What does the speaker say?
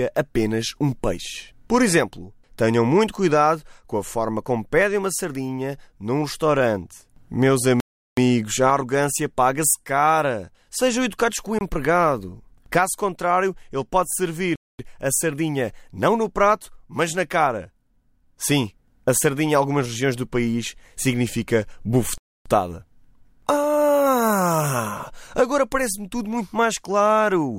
apenas um peixe. Por exemplo, tenham muito cuidado com a forma como pedem uma sardinha num restaurante. Meus amigos, a arrogância paga-se cara. Sejam educados com o empregado. Caso contrário, ele pode servir a sardinha não no prato, mas na cara. Sim, a sardinha em algumas regiões do país significa bufetada. Agora parece-me tudo muito mais claro.